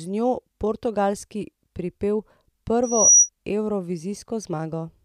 z njo Portugalski pripel prvo evrovizijsko zmago.